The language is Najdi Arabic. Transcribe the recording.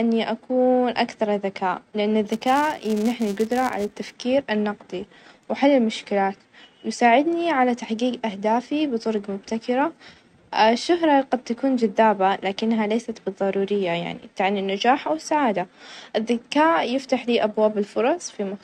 أخيم في وسط الطبيعة الخلابة؛ لإنه يوفر تجربة فريدة، وقربًا من الطبيعة مما يخليني استرخي وأتواصل مع نفسي، استمتع بجمال المنظر ،والأصوات الطبيعية ،وهذا يعطيني شعور بالحرية، بينما الفندق الفخم مريح لكن التخميم